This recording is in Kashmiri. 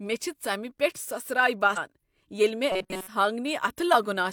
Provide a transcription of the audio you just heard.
مےٚ چھےٚ ژمہِ پیٹھ سۄسراے باسان ییٚلہ مےٚ اکس ہٲنگنیہ اتھٕ لاگُن